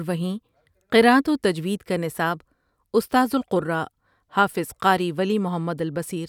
وہیں قراءۃ وتجویدکانصاب استاذالقرآءحافظ قاری ولی محمد البصیرصاحب